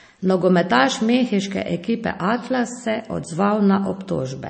Nogometaš mehiške ekipe Atlas se odzval na obtožbe.